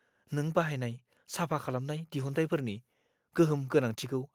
नों बाहायनाय साफा खालामनाय दिहुनथायफोरनि गोहोम गोनांथिखौ